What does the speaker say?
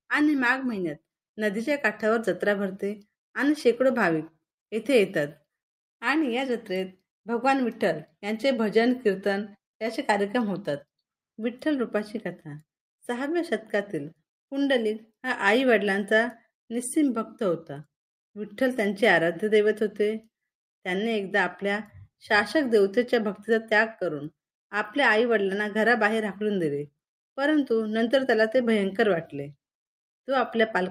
आणि माघ महिन्यात नदीच्या काठावर जत्रा भरते आणि शेकडो भाविक येथे येतात आणि या जत्रेत भगवान विठ्ठल यांचे भजन कीर्तन याचे कार्यक्रम होतात विठ्ठल रूपाची कथा सहाव्या शतकातील पुंडलिक हा आई वडिलांचा निस्सिम भक्त होता विठ्ठल त्यांचे आराध्य दैवत होते त्यांनी एकदा आपल्या शासक देवतेच्या भक्तीचा त्याग करून आपल्या आईवडिलांना घराबाहेर हाकडून दिले परंतु नंतर त्याला ते भयंकर वाटले तो आपल्या